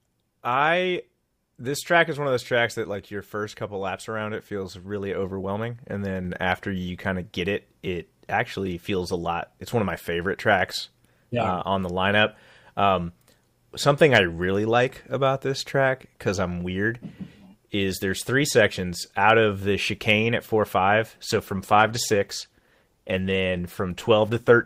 I this track is one of those tracks that like your first couple laps around it feels really overwhelming, and then after you kind of get it, it actually feels a lot. It's one of my favorite tracks yeah. uh, on the lineup. Um, something I really like about this track because I'm weird is there's three sections out of the chicane at four five, so from five to six, and then from twelve to